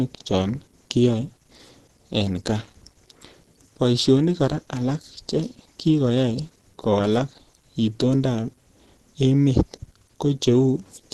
chongiyoe en gaa, Boisionik alak kora chekikoyai kowalak itoondab emet ko cheu